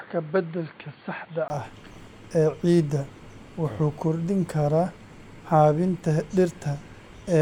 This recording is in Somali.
ka beddelka saxda ah ee ciidda wuxuu kordhin karaa caabbinta dhirta